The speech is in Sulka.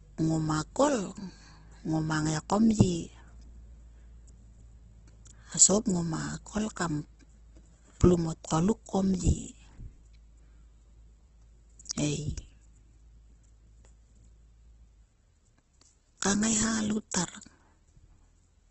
ngoma kol ngoma ngai ko mye. A sop ngoma kol kam plum o tgoluk ko mye ei ka ngai ha a loutar